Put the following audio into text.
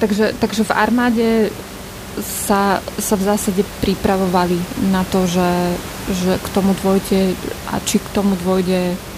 Takže, takže v armáde sa, sa v zásade pripravovali na to, že, že k tomu dôjde a či k tomu dôjde